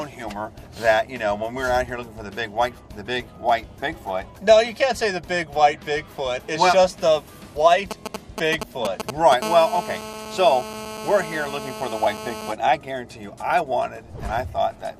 humor, that you know when we were out here looking for the big white, the big white Bigfoot. No, you can't say the big white Bigfoot. It's well, just the white Bigfoot. Right. Well, okay. So we're here looking for the white Bigfoot. And I guarantee you, I wanted and I thought that